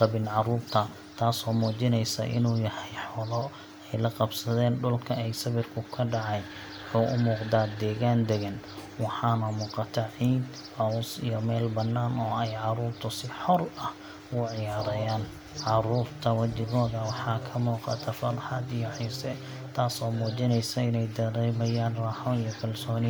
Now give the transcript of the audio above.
qabin carruurta, taasoo muujinaysa in uu yahay xoolo ay la qabsadeen. Dhulka ay sawirku ka dhacay wuxuu u muuqdaa deegaan daggan, waxaana muuqata ciid, caws, iyo meel bannaan oo ay carruurtu si xor ah ugu ciyaarayaan. Carruurta wajigooda waxaa ka muuqata farxad iyo xiise, taasoo muujinaysa iney dareemayaan raaxo iyo kalsooni.